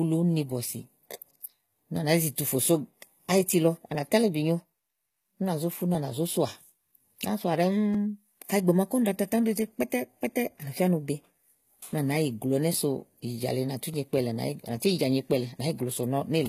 ún ni bɔ̀sì, úni à ná zi tu tò so áyiti lɔ úni à sòà tálɛ̀ ìbìnyo, ú nà zo tu úni à nà zò sòà à ná sòà ɖɛ́ɛ́ŋ, kàyi ìgbè màa kún ɖàa tata ún ɖèe ze kpɛ́tɛ́kpɛ́tɛ́ àlafía nì ù be, úni à ná yi glo ne so ìjìjàlèe à nà tú nyo ikpɛ lèe nà nynà tú ìjìjàlèe ikpɛ lèe, nà nyi glo so no ne